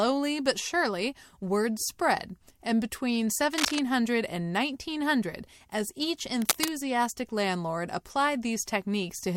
Slowly but surely, word spread and between 1700 and 1900 as each enthusiastic landlord applied these techniques to